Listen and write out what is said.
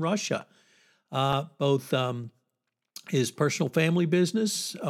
Russia, uh, both um, his personal family business,